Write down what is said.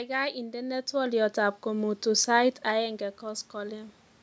Kaikai indenee twoliotab komutu sait aeng koskolik